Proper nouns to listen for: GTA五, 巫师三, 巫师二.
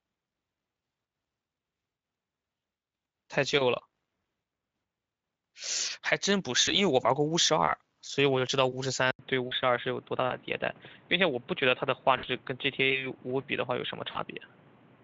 太旧了，还真不是，因为我玩过巫师二，所以我就知道巫师三对巫师二是有多大的迭代，并且我不觉得它的画质跟 GTA 五比的话有什么差别。